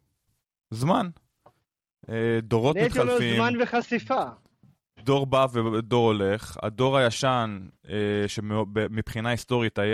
זמן. אה, דורות לא מתחלפים. הייתי אומר זמן וחשיפה. דור בא ודור הולך, הדור הישן, אה, שמבחינה היסטורית